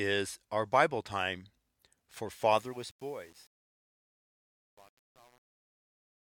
is our Bible time for fatherless boys. It's Bobby Solomon and his friends,